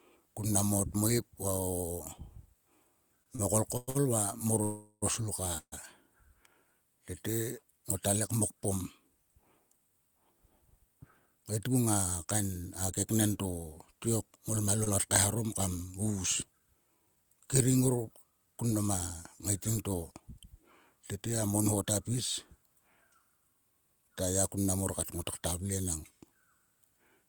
kun o tmoip va o mkokol va mor o sulka. Tete ngotale kmokpom. Keitgung a kain keknen to tiok o ngolmialol ngat kaeharom kam us. Kering ngor kun mnam a ngaiting to tete a monho ta pis. Taya kun mnam mor kat ngotakta vle enang